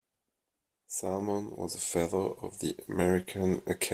Salmon was a fellow of the American Academy